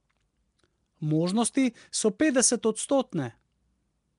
Možnosti so petdesetodstotne.